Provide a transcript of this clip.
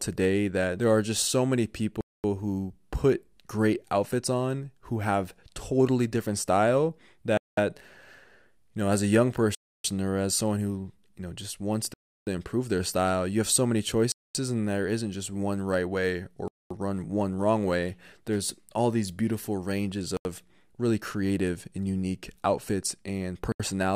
today that there are just so many people who put great outfits on who have totally different style that you know as a young person or as someone who you know just wants to improve their style you have so many choices and there isn't just one right way or run one wrong way there's all these beautiful ranges of really creative and unique outfits and personalities